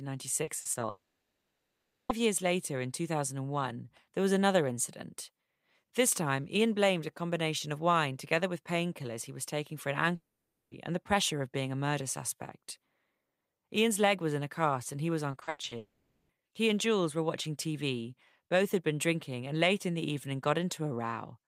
1996 assault. years later, in 2001, there was another incident. This time, Ian blamed a combination of wine together with painkillers he was taking for an ankle and the pressure of being a murder suspect. Ian's leg was in a cast and he was on crutches. He and Jules were watching TV. Both had been drinking and late in the evening got into a row.